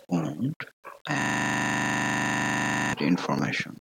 wound, and trade information.